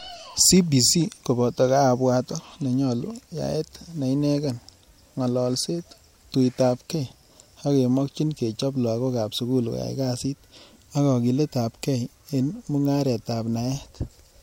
CBC koboto kaabwato nenyoolu, yaet neinegei, ng'alalseet, tuitapgei ak kemakchin kechob lagook ap sugul koyai kasiit ak kagiletap kei eng' mung'aret ap naeet.